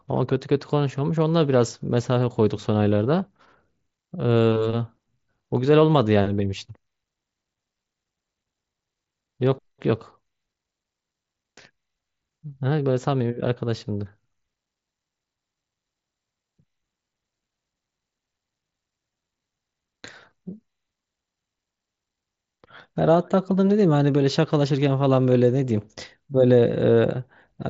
Ama kötü kötü konuşuyormuş. Onunla biraz mesafe koyduk son aylarda. Ee, o güzel olmadı yani benim için. Yok yok. Ha, böyle samimi bir arkadaşımdı. Ha, rahat takıldım dediğim hani böyle şakalaşırken falan böyle ne diyeyim. Böyle e,